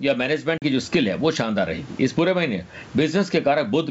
या मैनेजमेंट की जो स्किल है वो शानदार रहेगी इस पूरे महीने बिजनेस के कारक बुद्ध